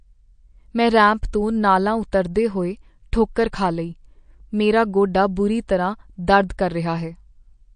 ਮੈਂ ਰੈਂਪ ਤੋਂ ਨਾਲਾਂ ਉਤਰਦੇ ਹੋਏ ਠੋਕਰ ਖਾ ਲਈ। ਮੇਰਾ ਗੋਡਾ ਬੁਰੀ ਤਰ੍ਹਾਂ ਦਰਦ ਕਰ ਰਿਹਾ ਹੈ।